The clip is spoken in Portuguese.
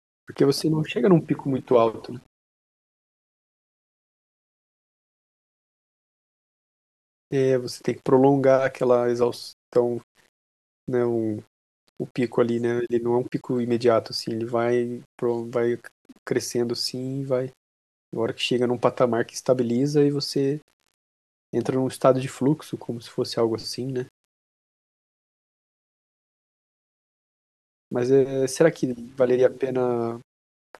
Porque você não chega num pico muito alto, né? É, você tem que prolongar aquela exaustão, né? O, o pico ali, né? Ele não é um pico imediato, assim. Ele vai, pro- vai crescendo, assim, e vai. Na hora que chega num patamar que estabiliza e você entra num estado de fluxo, como se fosse algo assim, né? Mas é, será que valeria a pena